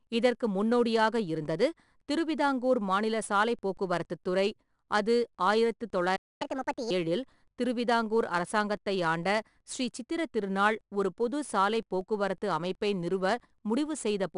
இதற்கு முன்னோடியாக இருந்தது திருவிதாங்கூர் மாநில சாலைப் போக்குவரத்துத் துறை, அது ஆயிரத்து தொள்ளாயிரத்து முப்பத்தி ஏழில் திருவிதாங்கூர் அரசாங்கத்தை ஆண்ட ஸ்ரீ சித்திர திருநாள் ஒரு பொது சாலைப் போக்குவரத்து அமைப்பை நிறுவ முடிவுசெய்த